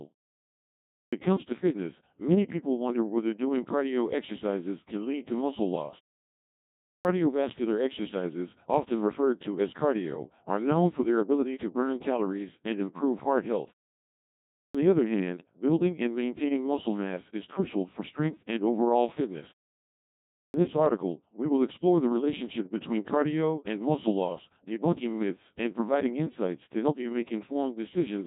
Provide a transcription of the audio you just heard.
When it comes to fitness, many people wonder whether doing cardio exercises can lead to muscle loss. Cardiovascular exercises, often referred to as cardio, are known for their ability to burn calories and improve heart health. the other hand, building and maintaining muscle mass is crucial for strength and overall fitness. this article, we will explore the relationship between cardio and muscle loss, debunking myths, and providing insights to help you make informed decisions